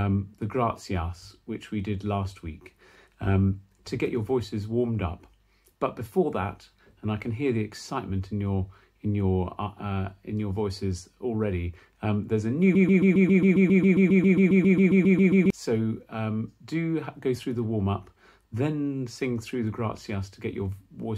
um, the Gratias, which we did last week, um, to get your voices warmed up. But before that, and I can hear the excitement in your in your uh, uh, in your voices already. Um, there's a new so um, do go through the warm up, then sing through the gratias to get your voices